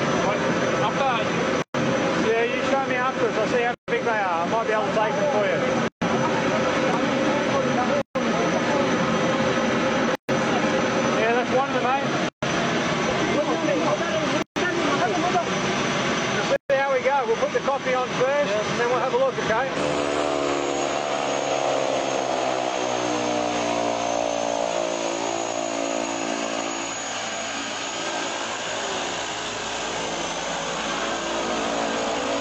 What? Up there. Yeah, you show me afterwards. I'll see how big they are. I might be able to take them for you. Yeah, that's one of them, mate. We'll see how we go. We'll put the coffee on first, yes. and then we'll have a look, okay?